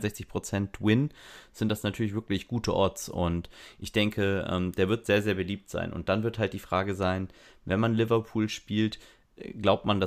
62 Prozent Win sind das natürlich wirklich gute Odds und ich denke, ähm, der wird sehr, sehr beliebt sein. Und dann wird halt die Frage sein, wenn man Liverpool spielt, äh, glaubt man,